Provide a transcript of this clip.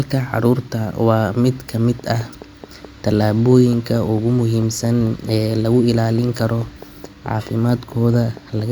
carruurta waa mid ka mid ah tallaabooyinka ugu muhiimsan ee lagu ilaalin karo caafimaadkooda